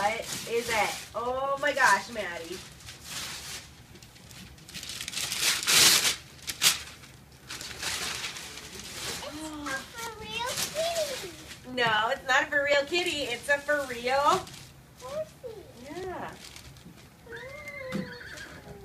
What is that? Oh my gosh, Maddie. No, it's not a for real kitty. It's a for real. Horsey. Yeah.